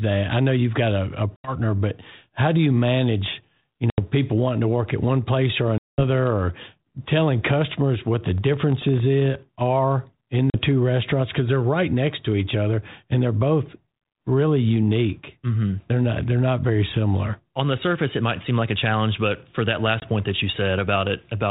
that? I know you've got a, a partner, but how do you manage? You people wanting to work at one place or another, or telling customers what the differences it are in two restaurants because they're right next to each other and they're both really unique. Mm-hmm. They're not they're not very similar. On the surface, it might seem like a challenge, but for that last point that you said about it about